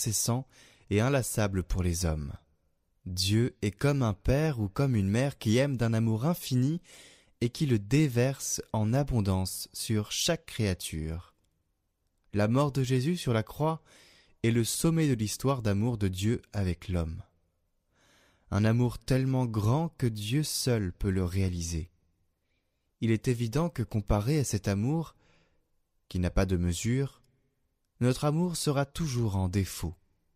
incessant et inlassable pour les hommes. Dieu est comme un père ou comme une mère qui aime d'un amour infini et qui le déverse en abondance sur chaque créature. La mort de Jésus sur la croix est le sommet de l'histoire d'amour de Dieu avec l'homme. Un amour tellement grand que Dieu seul peut le réaliser il est évident que comparé à cet amour, qui n'a pas de mesure, notre amour sera toujours en défaut.